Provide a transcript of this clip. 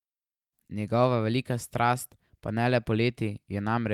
Njegova velika strast, pa ne le poleti, je namreč